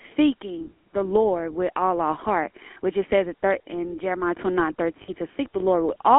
seeking the Lord with all our heart, which it says in Jeremiah 29 13, to seek the Lord with